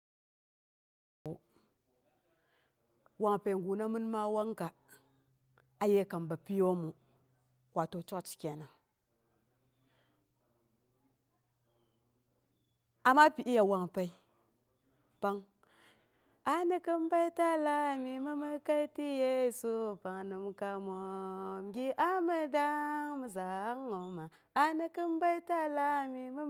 wangpəiguna mɨn maa wangka, aye kam bapyiyoomu watou church kenang ama pi iya wang pəi pang ani kin baita lami ni mi kəiti yesu pang nimkaamoom, gɨ a mi dang mi zaak'ungngoma, ani kin baitalami ni